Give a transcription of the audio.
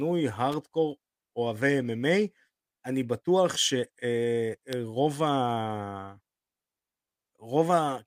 בנוי, הארדקור, אוהבי MMA. אני בטוח שרוב אה, ה... רוב